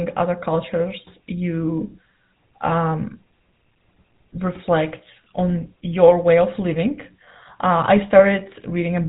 other cultures you um, reflect on your way of living. Uh, I started reading a